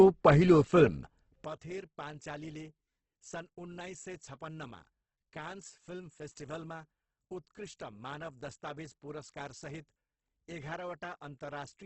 पहिलो फिल्म पथेर पान्चालीले सन् उन्नाइस सय छपन्नमा कान्स फिल्म फेस्टिभलमा उत्कृष्ट मानव दस्तावेज पुरस्कारसहित एघारवटा अन्तर्राष्ट्रिय